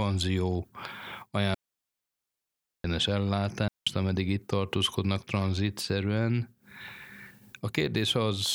panzió ajánlotta ingyenes ellátást, ameddig itt tartózkodnak tranzitszerűen. A kérdés az,